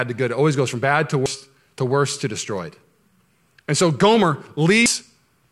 to good. It always goes from bad to worse, to worse to destroyed. And so Gomer leaves